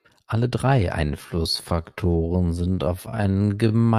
Alle drei Einflussfaktoren sind auf einen